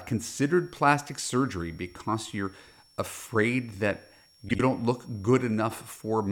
considered plastic surgery because you're afraid that you don't look good enough for